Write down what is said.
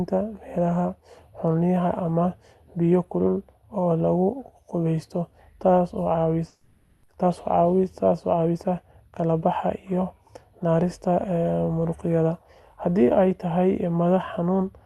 meelaha xanuunaya ama biyo kulul oo lagu qubeysto taas oo caawisa kala baxa iyo nasinta muruqyada. Haddii ay tahay madax xanuun